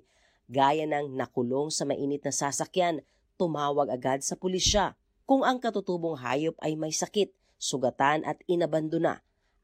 gaya ng nakulong sa mainit na sasakyan, tumawag agad sa pulisya. Kung ang katutubong hayop ay may sakit, sugatan at inabandona,